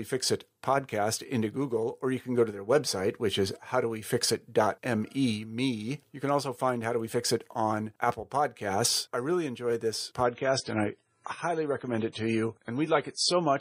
Fix It podcast into Google, or you can go to their website, which is howdowefixit.me. Me. You can also find How Do We Fix It on Apple Podcasts. I really enjoy this podcast and I highly recommend it to you. And we like it so much